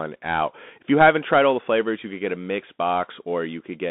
out. If you haven't tried all the flavors, you could get a mix box or you could get